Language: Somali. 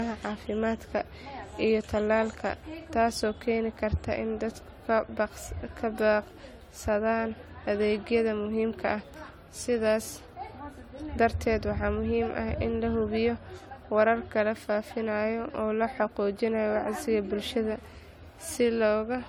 caafimaadka iyo talaalka, taasoo keeni karta in dadku ka baaqsadaan adeegyada muhiimka ah. Sidaas darteed, waxaa muhiim ah in la hubiyo wararka la faafinayo oo la xoojiyo wacyiga bulshada